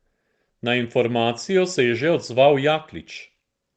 Na informacijo se je že odzval Jaklič.